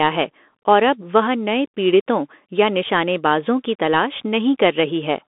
गया है और अब वह नए पीड़ितों या निशानेबाजों की तलाश नहीं कर रही है।